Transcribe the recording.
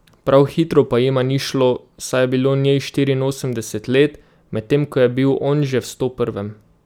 Prav hitro pa jima ni šlo, saj je bilo njej štiriinosemdeset let, medtem ko je bil on že v stoprvem.